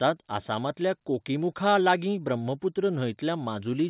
आसामांतल्या कोकीमुखा लागीं ब्रह्मपुत्र न्हंयतल्या माजुली